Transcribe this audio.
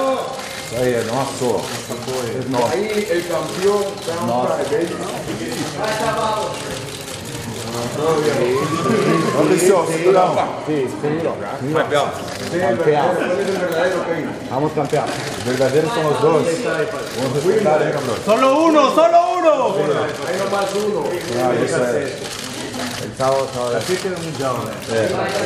Pride. Isso aí é nosso. Aí ele campeão Brown Pride. É vai cavalo. Sim, Campeão. Vamos campeão. Os verdadeiros são os dois. Vamos respeitar né, né? Solo um, solo um uno! Hay nomás uno. Ah, yo sé. El sábado, sábado. Así tiene un jabón.